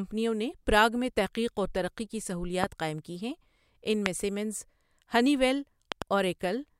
کمپنیوں نے پراگ میں تحقیق اور ترقی کی سہولیات قائم کی ہیں، ان میں سیمنز، ہنی ویل، اوریکل،